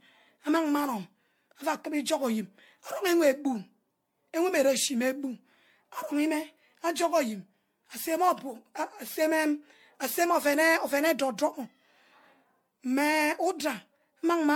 amang meh anum aua kubo ijug oyim, anong meh gbu, arong meh, ajug oyim aseme obu, aseme aseme ouen eh, ouen eh edu-dum, mmeh udai amang meh